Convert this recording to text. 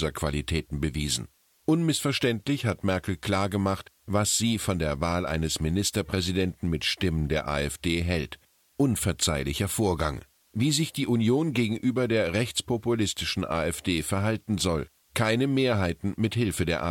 Problemlöserqualitäten bewiesen. Unmissverständlich hat Merkel klargemacht, was sie von der Wahl eines Ministerpräsidenten mit Stimmen der AfD hält. Unverzeihlicher Vorgang. Wie sich die Union gegenüber der rechtspopulistischen AfD verhalten soll, keine Mehrheiten mit Hilfe der